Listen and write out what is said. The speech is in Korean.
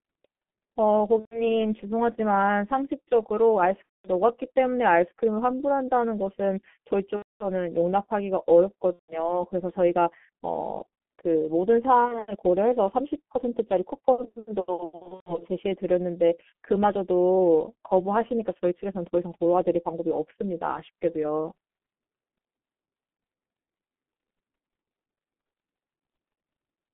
어, 고객님, 죄송하지만 상식적으로 아이스크림이 녹았기 때문에 아이스크림을 환불한다는 것은 저희 쪽에서는 용납하기가 어렵거든요. 그래서 저희가, 어, 그 모든 사안을 고려해서 30%짜리 쿠폰도 제시해 드렸는데 그마저도 거부하시니까 저희 측에서는 더 이상 도와드릴 방법이 없습니다. 아쉽게도요.